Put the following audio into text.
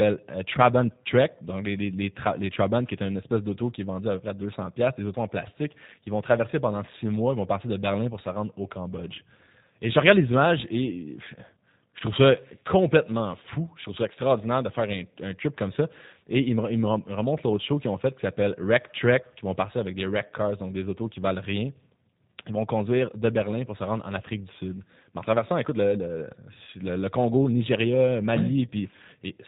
euh, Trabant Trek, donc les, les, Trabant qui est une espèce d'auto qui est vendue à peu près à 200 pièces, des autos en plastique. qui vont traverser pendant six mois, ils vont partir de Berlin pour se rendre au Cambodge. Et je regarde les images et je trouve ça complètement fou. Je trouve ça extraordinaire de faire un, trip comme ça. Et ils me, il me remontent l'autre show qu'ils ont fait qui s'appelle Wreck Trek, qui vont partir avec des wreck cars, donc des autos qui valent rien. Ils vont conduire de Berlin pour se rendre en Afrique du Sud. Mais en traversant, écoute, le, le, le, Congo, le Nigeria, Mali, puis ça